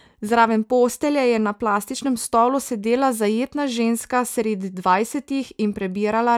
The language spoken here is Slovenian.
Zraven postelje je na plastičnem stolu sedela zajetna ženska sredi dvajsetih in prebirala